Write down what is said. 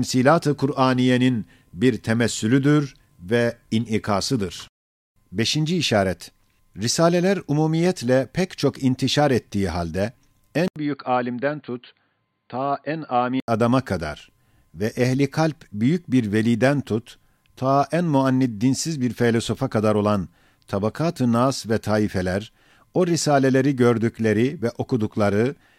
temsilat-ı Kur'aniyenin bir temessülüdür ve inikasıdır. Beşinci işaret Risaleler umumiyetle pek çok intişar ettiği halde en büyük alimden tut ta en ami adama kadar ve ehli kalp büyük bir veliden tut ta en muannid dinsiz bir filosofa kadar olan tabakat-ı nas ve taifeler o risaleleri gördükleri ve okudukları